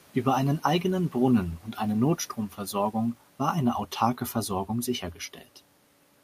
Über einen eigenen Brunnen und eine Notstromversorgung war eine autarke Versorgung sichergestellt.